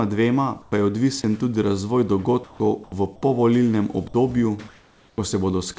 dvema pa je odvisen tudi razvoj dogodkov v povolilnem obdobju, ko se bodo